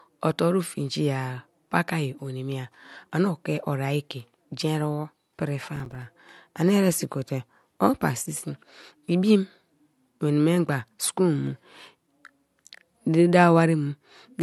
o toru finji-a pakaye o nimiya, ani oki oriai ke jen eribo piti fa bara ani eresi gote o pasisi i bim weni mengba school mu diri da wari mu,